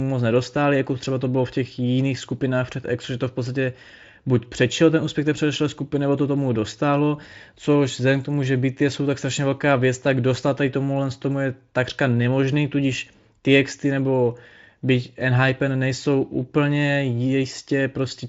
moc nedostali, jako třeba to bylo v těch jiných skupinách před EXO, že to v podstatě buď přečil ten úspěch té předešlé skupiny, nebo to tomu dostalo, což vzhledem k tomu, že BTS jsou tak strašně velká věc, tak dostat tady tomu len z tomu je takřka nemožný, tudíž TXT nebo byť Enhypen nejsou úplně jistě prostě